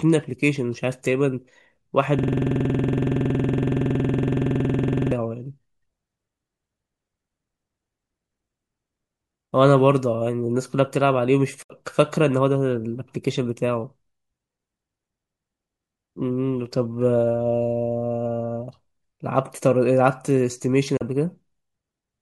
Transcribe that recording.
اتنين ابليكيشن مش عارف تقريبا واحد بتاعه يعني وانا برضه يعني الناس كلها بتلعب عليه ومش فا- فاكره ان هو ده الابليكيشن بتاعه مم، طب آه، لعبت طر... لعبت استيميشن قبل كده